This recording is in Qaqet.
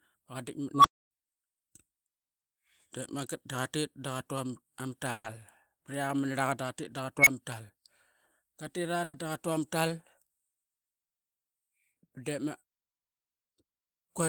Baqa diatmat dep manget daqatit daqa tu ama tal priak ama niraqa daqatit daqa tu ama tal katitra daqa tu ama tal dep